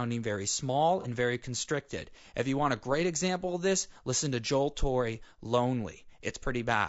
sounding very small and very constricted. If you want a great example of this, listen to Joel Corry, Lonely. It's pretty bad.